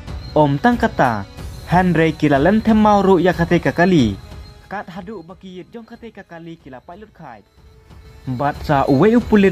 om tangkata, Henry kila lentem mauru ya kate kakali kat hadu baki yit jong kate kakali kila pilot kite bat sa pulit